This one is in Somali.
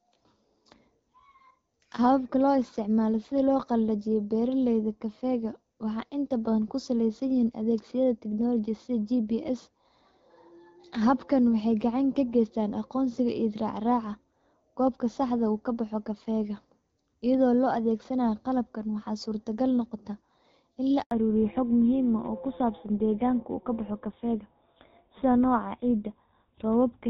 Hababka loo isticmaalo sidhaa loo qalajiiyo beeraleyga kafeeyga waaxa intaa badan ku saleysan yihin adeegyada Technology GBS habakaani waaxey gacaan kageystaan aqonsiga iyo isracraca gobka saaxda ee u kabaxo kafeeyga iyadho lo adeegsanayo qalabkan waaxa surtaagal noqota ina laaruriyo xog mihim oo kusabsan deeganka oo gabaxo kafeeyga sidhaa nooca ciida robab